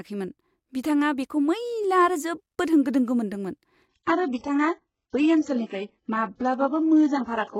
मोनाखैमोन। बिथाङा बेखौ मैला आरो जोबोद होंगो दोंगो मोनदोंमोन, आरो बिथाङा बै ओनसोलनिफ्राय माब्लाबाबो मोजां भाराखौ